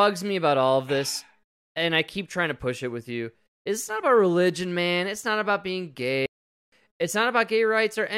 bugs me about all of this? And I keep trying to push it with you. It's not about religion, man. It's not about being gay. It's not about gay rights or